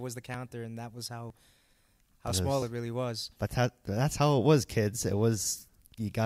was the counter, and that was how how it small was, it really was. But that, that's how it was, kids. It was you got